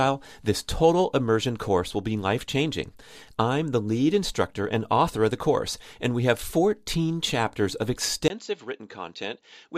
this total immersion course will be life changing. I'm the lead instructor and author of the course, and we have 14 chapters of extensive written content